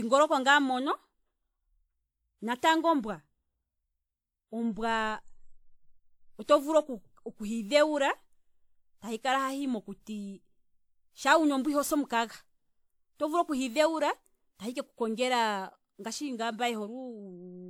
ngaa mono, natango ombwa, ombwaa oto vulu okuhi dhewula tahi kala ahihi mokuti, shaa wuna ombwa ihosi omukaga, oto vulu okuhi dhewula tahi keku kongela, ngashi ngaa mba ye hole,